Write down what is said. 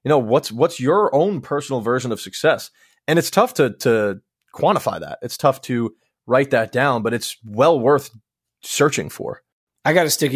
You know, what's what's your own personal version of success? And it's tough to to quantify that. It's tough to write that down, but it's well worth searching for. I got a sticky